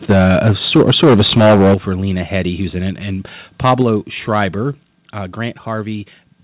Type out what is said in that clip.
uh, a sort, sort of a small role for Lena Headey, who's in it, and Pablo Schreiber, uh, Grant Harvey,